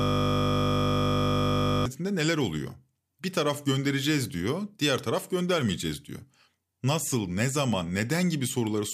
siyasetinde neler oluyor? Bir taraf göndereceğiz diyor, diğer taraf göndermeyeceğiz diyor. Nasıl, ne zaman, neden gibi soruları